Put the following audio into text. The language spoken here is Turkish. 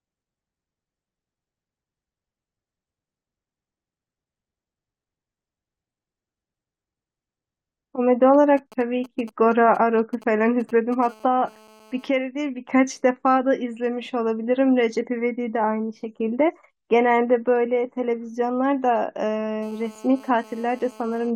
Komedi olarak tabii ki Gora, Arok'u falan izledim. Hatta bir kere değil birkaç defa da izlemiş olabilirim. Recep İvedik'i de aynı şekilde. Genelde böyle televizyonlarda e, resmi tatillerde sanırım